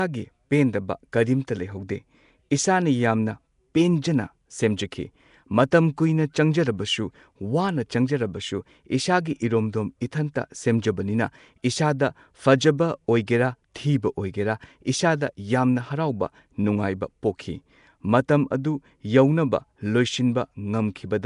ꯏꯁꯥꯒꯤ ꯄꯦꯟꯗꯕ ꯀꯔꯤꯝꯇ ꯂꯩꯍꯧꯗꯦ ꯏꯁꯥꯅ ꯌꯥꯝꯅ ꯄꯦꯟꯖꯅ ꯁꯦꯝꯖꯈꯤ꯫ ꯃꯇꯝ ꯀꯨꯏꯅ ꯆꯪꯖꯔꯕꯁꯨ ꯋꯥꯅ ꯆꯪꯖꯔꯕꯁꯨ ꯏꯁꯥꯒꯤ ꯏꯔꯣꯝꯗꯣꯝ ꯏꯊꯟꯇ ꯁꯦꯝꯖꯕꯅꯤꯅ ꯏꯁꯥꯗ ꯐꯖꯕ ꯑꯣꯏꯒꯦꯔꯥ ꯊꯤꯕ ꯑꯣꯏꯒꯦꯔꯥ ꯏꯁꯥꯗ ꯌꯥꯝꯅ ꯍꯔꯥꯎꯕ ꯅꯨꯡꯉꯥꯏꯕ ꯄꯣꯛꯈꯤ꯫ ꯃꯇꯝ ꯑꯗꯨ ꯌꯧꯅꯕ ꯂꯣꯏꯁꯤꯟꯕ ꯉꯝꯈꯤꯕꯗ